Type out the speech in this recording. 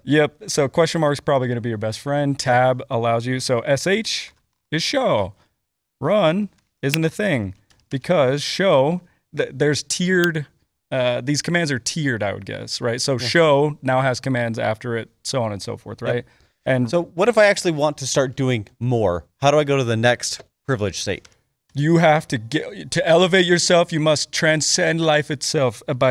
Yep. So question mark's probably going to be your best friend. Tab allows you. So sh is show. Run isn't a thing because show th- there's tiered. Uh, these commands are tiered, I would guess, right? So yeah. show now has commands after it, so on and so forth, right? Yep. And so, what if I actually want to start doing more? How do I go to the next privilege state? You have to get to elevate yourself. You must transcend life itself by